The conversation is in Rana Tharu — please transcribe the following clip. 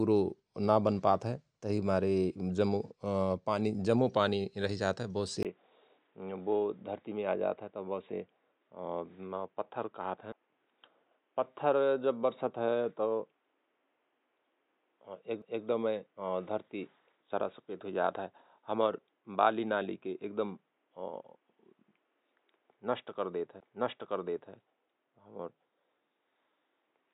पुरो ना वनपात हय तहि मारे जमो पानी जमो पानीरहिजात बोसे वो धर्तिमे आजात हय तओ बोसे पत्थर कहत हयं पत्थर जव बर्षत हय एकदमय धर्ती सरासुपेद हुइजात हय । हमर बालीनाली के एकदम नस्ट करदेत हय ।